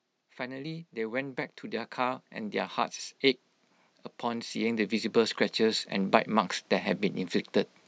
finally they went back to their car and their hearts's ached upon seeing the visible scratches and bite marks that had been inflicted